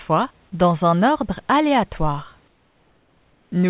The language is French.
fois dans un ordre aléatoire.